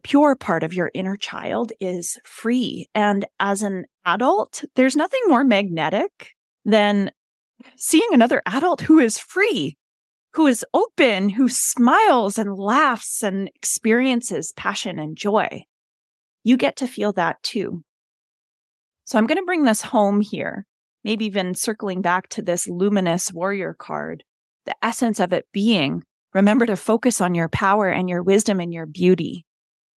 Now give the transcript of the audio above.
pure part of your inner child is free. And as an adult, there's nothing more magnetic than seeing another adult who is free, who is open, who smiles and laughs and experiences passion and joy. You get to feel that too. So I'm going to bring this home here, maybe even circling back to this luminous warrior card, the essence of it being Remember to focus on your power and your wisdom and your beauty.